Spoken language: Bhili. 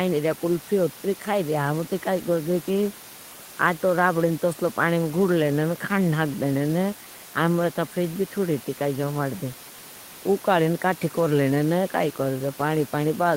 नहीं रहा, कुल्फी होतरी खाई रहा हमुती काई करदे की आटो राबडेन तोसलो पाने में गुळ्लेन नहीं। खाण नागदेन नहीं हमराचा फ्रेज भी थोड़ी थी काई जमाड़ें उकलेन काठी करलेन नहीं काई करद पानी पानी पाल